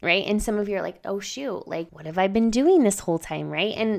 right? And some of you are like, oh, shoot, like, what have I been doing this whole time, right? And